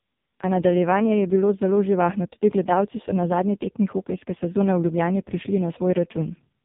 A nadaljevanje je bilo zelo živahno, tudi gledalci so na zadnji tekmi hokejske sezone v Ljubljani prišli na svoj račun.